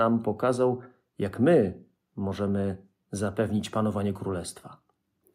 nam pokazał, jak my możemy zapewnić panowanie królestwa.